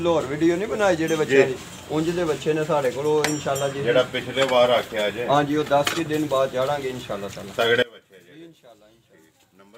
Lahore video ਨਹੀਂ ਬਣਾਈ ਜਿਹੜੇ ਬੱਚਿਆਂ ਦੀ ਉਂਝ ਦੇ ਬੱਚੇ ਨੇ ਸਾਡੇ ਕੋਲ ਉਹ ਇਨਸ਼ਾਅੱਲਾ ਜੀ ਜਿਹੜਾ ਪਿਛਲੇ ਵਾਰ ਆਖਿਆ ਜੇ ਹਾਂਜੀ ਉਹ 10 ਕੀ ਦਿਨ ਬਾਅਦ ਜਾੜਾਂਗੇ ਇਨਸ਼ਾਅੱਲਾ ਤਾਲਾ ਤਗੜੇ ਬੱਚੇ ਜੀ ਇਨਸ਼ਾਅੱਲਾ ਇਨਸ਼ਾਅੱਲਾ ਨੰਬਰ